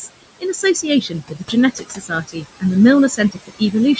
in association with the Genetics Society and the Milner Centre for Evolution